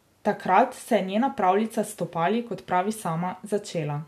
Takrat se je njena pravljica s stopali, kot pravi sama, začela.